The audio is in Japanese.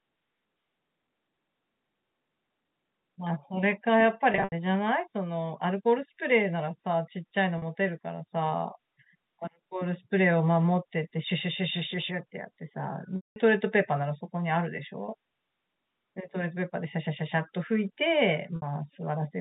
まあそれか、やっぱりあれじゃないその、アルコールスプレーならさ、ちっちゃいの持てるからさ、アルコールスプレーを守ってって、シュシュシュシュシュシュってやってさ、で、トイレットペーパーならそこにあるでしょで、トイレットペーパーでシャシャシャシャっと拭いて、まあ、座らせ